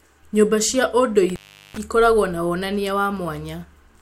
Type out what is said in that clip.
Nyũmba cia ũndũire ikoragwo na wonania wa mwanya.